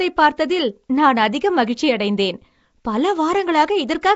பார்த்ததில் நான் அதிக மகிழ்ச்சியடைந்தேன்! பல வாரங்களாக இதற்காக